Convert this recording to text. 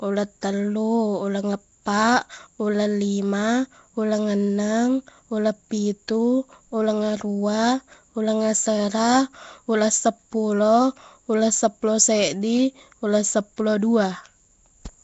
ulettellu, ulengngeppaq, ulellima, ulengngenneng, uleppitu, uleng aruwa, uleng asera, ulesseppulo, ulessepulo seddi, ulesseppulo dua.